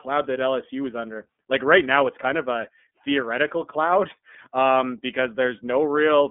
cloud that LSU is under. Like right now, it's kind of a theoretical cloud um, because there's no real,